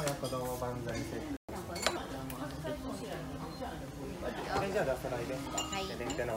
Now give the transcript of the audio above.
子供万歳セットこれじゃあ出さないですか、はい、の